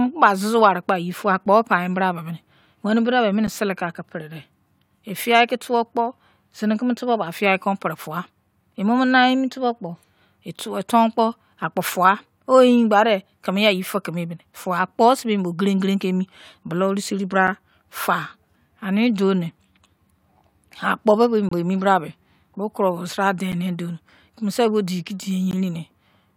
kpo báe zuzu wari kpo bae yei fuyalgha wen's food be enn sele kan ski pere dar zisi kimi tubo be baie fuyai kan pen fuwa emamo nai mei okpo kubo be efon kpo ikpu fuya oh. eyein gbamau kemiye yerfikime ans doy ni abpo fuwari akpo me bemisei giengien kan eni doune bolou oruseri bra fai amidone a kpoui beni be eni lora me kuro kime dienei douni keniseises bou dikadi eyerin nei